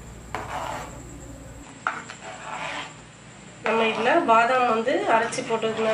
நம்ம இதில் பாதாம் வந்து அரைச்சி போட்டதுனால